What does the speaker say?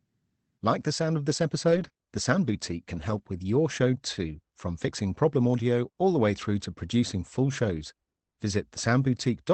Like the sound of this episode? The Sound Boutique can help with your show too, from fixing problem audio all the way through to producing full shows. Visit thesoundboutique.com